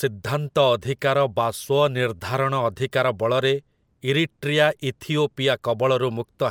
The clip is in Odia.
ସିଦ୍ଧାନ୍ତ ଅଧିକାର ବା ସ୍ଵ-ନିର୍ଦ୍ଧାରଣ ଅଧିକାର ବଳରେ ଇରିଟ୍ରିଆ ଇଥିଓପିଆ କବଳରୁ ମୁକ୍ତ